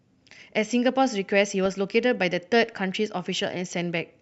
at Singapore's request he was located by the third country's official and sent back